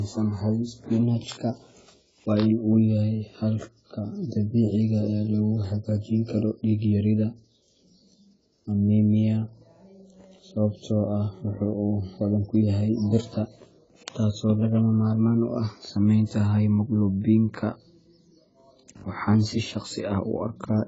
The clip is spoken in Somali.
aaminsanahay spinachka waa in uu yahay xalka dabiiciga ah ee lagu hagaajin karo dhiig yarida anemia, sababtoo ah waxa uu hodan ku yahay birta, taasoo lagama maarmaan u ah samaynta hemoglobinka. Waxaan si shaqsi ah u arkaa